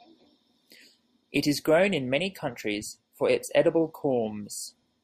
It is grown in many countries for its edible corms.